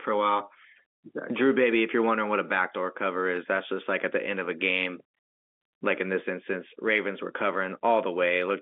for a while. Exactly. Drew, baby, if you're wondering what a backdoor cover is, that's just like at the end of a game. Like in this instance, Ravens were covering all the way. It looked